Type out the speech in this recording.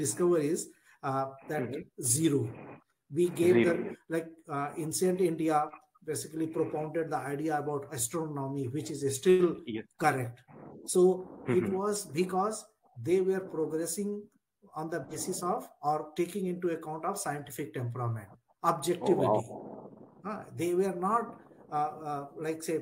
discoveries uh, that mm-hmm. zero we gave zero. them like ancient india basically propounded the idea about astronomy, which is still correct. So mm-hmm. it was because they were progressing on the basis of or taking into account of scientific temperament, objectivity. Oh, wow. uh, they were not uh, uh, like say